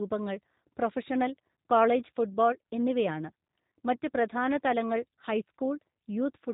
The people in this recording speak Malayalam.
രൂപങ്ങൾ പ്രൊഫഷണൽ, കോളേജ് ഫുട്ബോൾ എന്നിവയാണ്, മറ്റ് പ്രധാന തലങ്ങൾ ഹൈസ്കൂൾ, യൂത്ത്